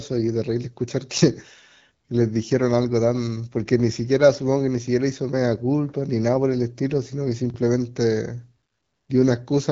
eso y terrible escuchar que les dijeron algo tan... Porque ni siquiera, supongo que ni siquiera hizo mea culpa ni nada por el estilo, sino que simplemente dio una excusa